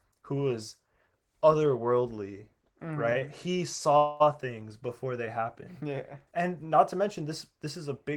who was otherworldly, mm-hmm. right? He saw things before they happened. Yeah. And not to mention this this is a big